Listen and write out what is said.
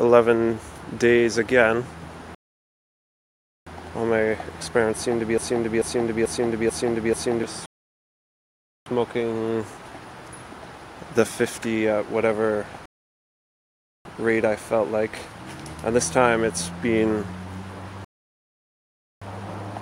11 days again. All my experiments seem to be just smoking the 50 at whatever rate I felt like, and this time it's been